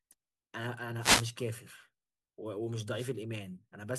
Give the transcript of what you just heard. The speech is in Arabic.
انا انا انا مش كافر و- ومش ضعيف الإيمان أنا بس